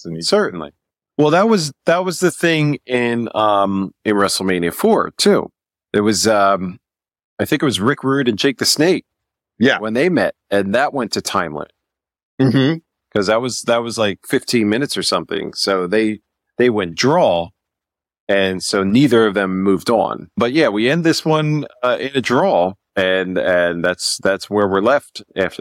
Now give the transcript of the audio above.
And certainly, well, that was that was the thing in um in WrestleMania four too. It was um I think it was Rick Rude and Jake the Snake. Yeah, when they met, and that went to time limit because mm-hmm. that was that was like 15 minutes or something. So they they went draw, and so neither of them moved on. But yeah, we end this one uh, in a draw, and and that's that's where we're left after